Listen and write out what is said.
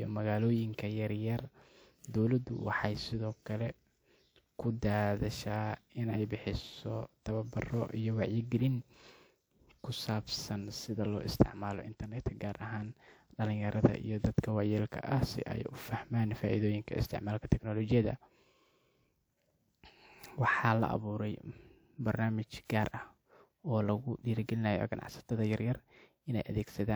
magaalooyinka yaryar. Dowladda waxay sidoo kale ku dadaashaa inay bixiso tababarro iyo wacyigelin ku saabsan sida loo isticmaalo internet, gaar ahaan dhalinyarada iyo dadka waayeelka ah si ay u fahmaan faa’iidooyinka isticmaalka tiknoolajiyada. Waxaa la abuuray barnaamijyo gaar ah oo lagu dhiirrigeliyo ganacsatada yaryar inay adeegsanayaan